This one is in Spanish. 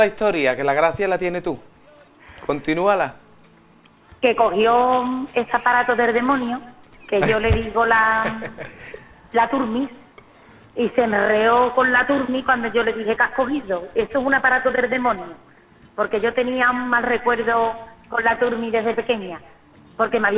la historia, que la gracia la tiene tú. Continúala. Que cogió ese aparato del demonio, que yo le digo la, la turmis, y se enreó con la turmis cuando yo le dije que has cogido. Esto es un aparato del demonio porque yo tenía un mal recuerdo con la turmi desde pequeña, porque me